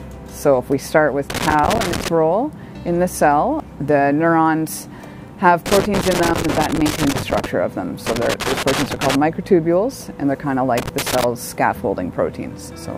So if we start with tau and its role in the cell, the neurons have proteins in them that maintain the structure of them. So those proteins are called microtubules, and they're kind of like the cell's scaffolding proteins, so